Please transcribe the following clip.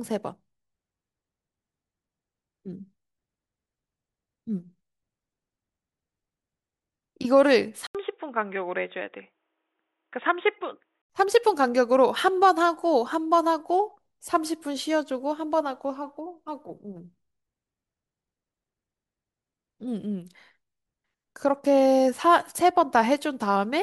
세 번. 응, 응. 이거를 30분 간격으로 해줘야 돼. 그 30분, 30분 간격으로 한 번 하고, 한 번 하고, 30분 쉬어주고, 한 번 하고, 하고, 하고, 응. 응, 응. 그렇게 사, 세 번 다 해준 다음에